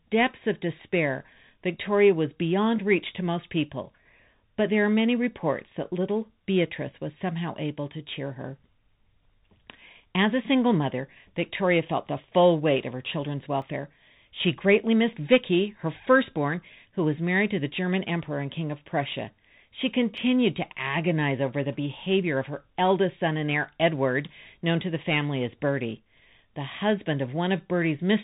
depths of despair, Victoria was beyond reach to most people, but there are many reports that little Beatrice was somehow able to cheer her. As a single mother, Victoria felt the full weight of her children's welfare. She greatly missed Vicky, her firstborn, who was married to the German Emperor and King of Prussia. She continued to agonize over the behavior of her eldest son and heir, Edward, known to the family as Bertie. The husband of one of Bertie's